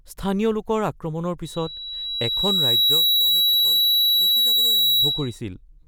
স্থানীয় লোকৰ দ্বাৰা আক্ৰমণৰ পিছত এখন ৰাজ্যৰ শ্ৰমিকসকল গুচি যাবলৈ আৰম্ভ কৰিছিল।